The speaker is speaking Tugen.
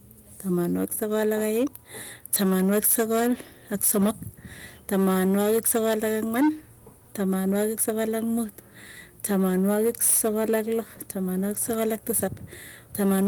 tamanwagik sokol ak aeng, tamanwagik sokol ak somok, tamanwagik sokol ak anwan, tamanwagik tamanwagik sokol ak muut, tamanwagik sokol ak loo, tamanwagik sokol ak tisap, tamanwagik